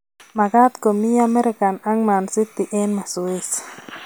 Makaat komii amerika ak man city eng mazoezi